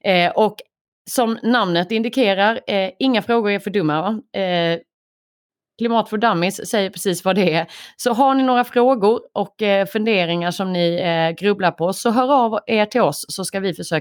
Eh, och som namnet indikerar, eh, inga frågor är för dumma. Eh, Klimat för dummies säger precis vad det är. Så har ni några frågor och eh, funderingar som ni eh, grubblar på så hör av er till oss så ska vi försöka